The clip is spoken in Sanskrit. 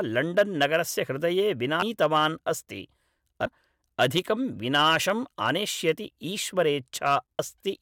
लण्डन् नगरस्य हृदये विनाशम् आनीतवान् अस्ति अधिकं विनाशम् आनेष्यति ईश्वरेच्छा अस्ति